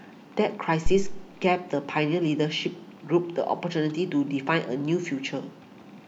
that crisis gave the pioneer leadership group the opportunity to define a new future